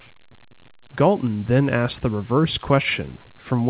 Galton then asked the reverse question from